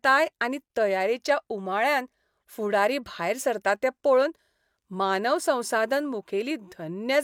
आनी तयारेच्या उमाळ्यान फुडारी भायर सरता तें पळोवन मानव संसाधन मुखेली धन्य